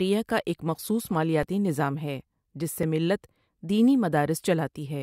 کا ایک مخصوص مالیاتی نظام ہے جس سے ملت دینی مدارس چلاتی ہے ۔